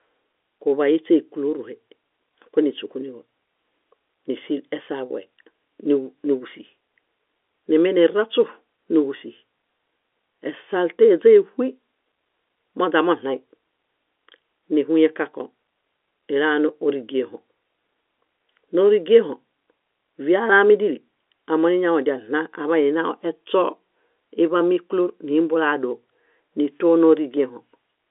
kuḃayu iśe íkuloruhe, ákoniśukuniġo, nísil esaḃue níġusii, nímbeniraśu níġusii, esaltee eźa éhuy, moźamoɭaĩ, níhuye kãkõ nila nórigiẽho. Nórigiẽho, víi alami díli, amoniñaodia nna aḃa ninau eśoo iḃami íkulo nimbula dóo, nituone órigiẽho,